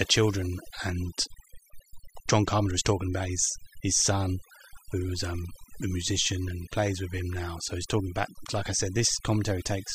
children, and John Carpenter is talking about his his son, who's um, a musician and plays with him now. So he's talking about, like I said, this commentary takes